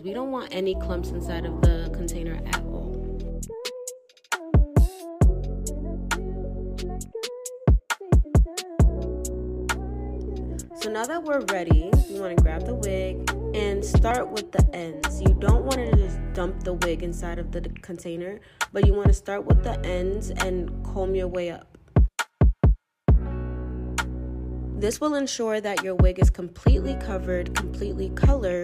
we don't want any clumps inside of the container at all. So now that we're ready, you want to grab the wig and start with the ends. You don't want to just dump the wig inside of the container, but you want to start with the ends and comb your way up. This will ensure that your wig is completely covered, completely colored,